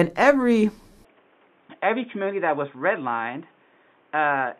and every every community that was redlined, uh,